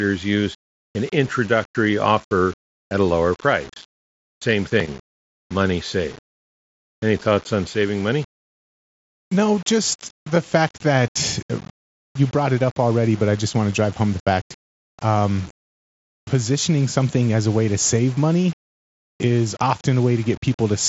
use an introductory offer at a lower price. Same thing, money saved. Any thoughts on saving money? No, just the fact that you brought it up already, but I just want to drive home the fact um, positioning something as a way to save money is often a way to get people to